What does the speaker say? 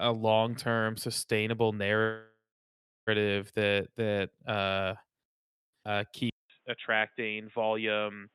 a long term sustainable narrative that that uh, uh, keeps attracting volume and accretions